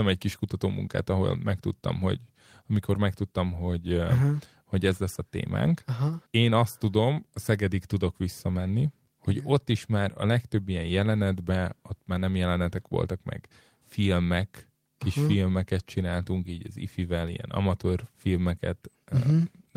egy kis kutatómunkát, ahol megtudtam, hogy amikor megtudtam, hogy uh-huh. hogy ez lesz a témánk. Uh-huh. Én azt tudom, Szegedig tudok visszamenni, hogy uh-huh. ott is már a legtöbb ilyen jelenetben, ott már nem jelenetek voltak meg, filmek, kis uh-huh. filmeket csináltunk, így az ifivel, ilyen amatőr filmeket, uh-huh.